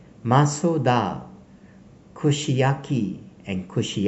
Masoor Dal Kushiyaki and